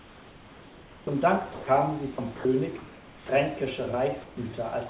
Zum Dank bekamen sie vom König fränkische Reichsgüter als